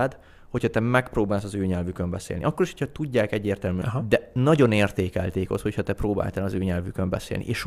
veled, hogyha te megpróbálsz az ő nyelvükön beszélni. Akkor is, hogyha tudják egyértelműen, Aha. de nagyon értékelték ott, hogyha te próbáltál az ő nyelvükön beszélni. És